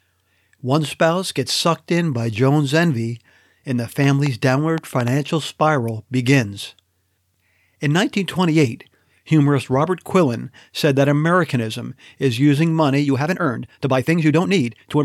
One spouse gets sucked in by Jones' envy, and the family's downward financial spiral begins. In 1928, humorist Robert Quillen said that Americanism is using money you haven't earned to buy things you don't need to